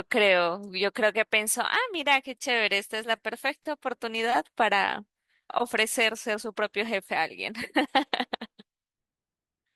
creo, yo creo que pensó, ah, mira, qué chévere, esta es la perfecta oportunidad para ofrecerse a su propio jefe a alguien.